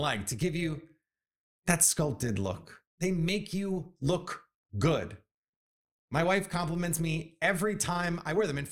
leg to give you that sculpted look. They make you look good. My wife compliments me every time I wear them. In